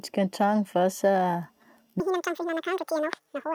antrano va sa mihina amy trano fihinanakany ro tinao? Nahoa?